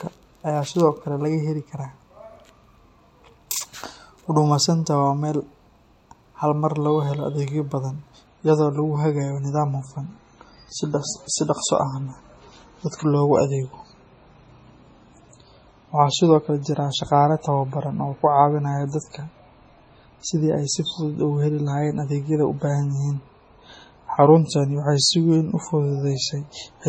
ayaa sidoo kale laga heli karaa. Huduma Centre waa meel hal mar lagu helo adeegyo badan, iyadoo lagu hagayo nidaam hufan, si dhaqso ahna dadka loogu adeego. Waxaa sidoo kale jira shaqaale tababaran oo ku caawiya dadka sidii ay si fudud ugu heli lahaayeen adeegyada ay u baahan yihiin. Xaruntani waxay si weyn u fududeysay